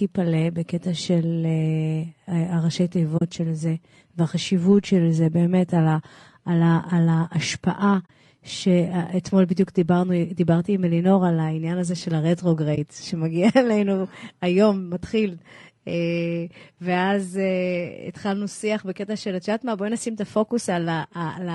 טיפלה בקטע של אה, אה, הראשי תיבות של זה והחשיבות של זה באמת על, ה, על, ה, על ההשפעה שאתמול בדיוק דיברנו, דיברתי עם אלינור על העניין הזה של הרטרוגרייט שמגיע אלינו היום, מתחיל אה, ואז אה, התחלנו שיח בקטע של, את יודעת מה, בואי נשים את הפוקוס על, ה, על, ה,